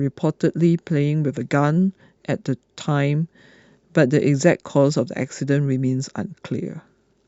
reportedly playing with a gun at the time but the exact cause of the accident remains unclear